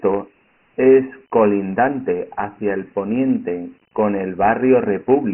esto, es colindante hacia el poniente con el Barrio República.